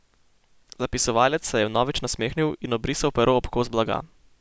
Zapisovalec se je vnovič nasmehnil in obrisal pero ob kos blaga.